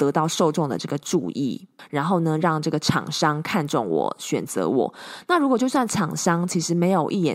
得到受众的这个注意，然后呢，让这个厂商看中我，选择我。那如果就算厂商其实没有一眼